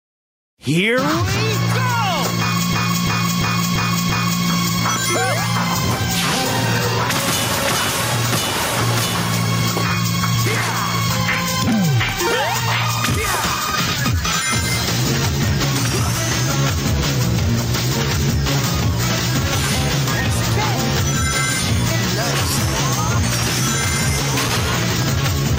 Here we go!